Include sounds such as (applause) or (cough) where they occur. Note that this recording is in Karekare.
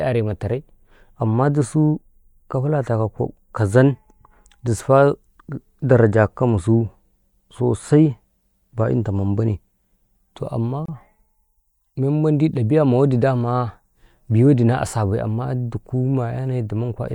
ƙyarema tare amma dusu ka fulata ka zan dususfa (hesitation) darajakaw musu gam ba inta mambane toh amma memandi ɗabi'a mawadi dama biwadi na asa bai amma duku mayanau yadda man kwa'ina.